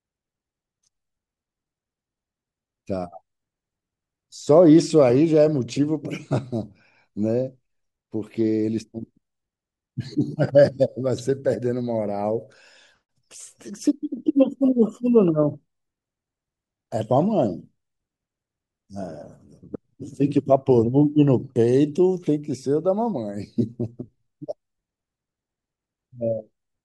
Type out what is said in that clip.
tá. Só isso aí já é motivo para, né? Porque eles vai ser perdendo moral. Se- se- No fundo, no fundo, não. É com a mãe. né? Tem que paporugo no peito, tem que ser o da mamãe.